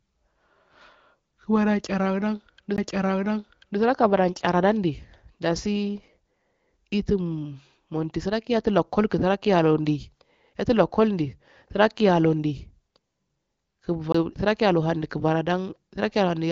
wara chare ran dugram charandi dasi itun munti sranki oti lokodu arondi yandi lokodi ndi ranki alu ndi sufko grahki alu ndi ha kafan dan srak kuf kafaran dan